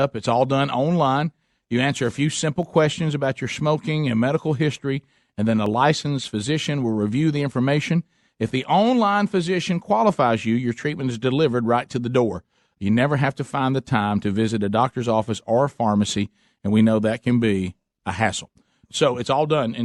up. It's all done online. You answer a few simple questions about your smoking and medical history, and then a licensed physician will review the information. If the online physician qualifies you, your treatment is delivered right to the door. You never have to find the time to visit a doctor's office or a pharmacy, and we know that can be a hassle. So it's all done in